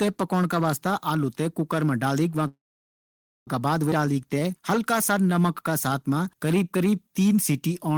थें पकोण का वास्ता आलू थें कूकर मा डालिक और थोड़ा सा नमक और पाणी डालिक। आंच मा तीन सीटी